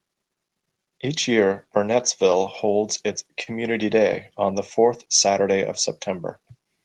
Each year Burnettsville holds its Community Day on the fourth Saturday of September.